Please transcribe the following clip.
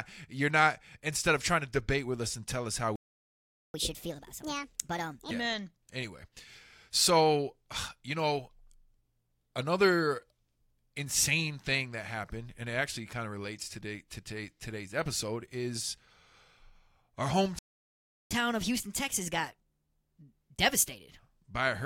you're not instead of trying to debate with us and tell us how we should feel about something. Yeah. But um, amen. Yeah. Anyway, so you know, another insane thing that happened, and it actually kind of relates today to today, today's episode is our hometown of Houston, Texas, got devastated by a